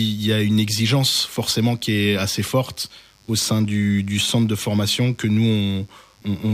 y a une exigence forcément qui est assez forte au sein du, du centre de formation que nous, on,